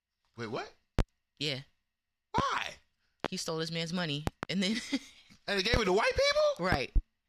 Wait, what? Yeah. He stole this man's money, and then and he gave it to white people. Right.